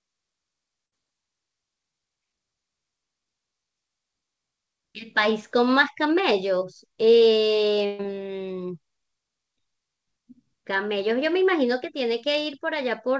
El país con más camellos. Em, camellos, yo me imagino que tiene que ir por allá por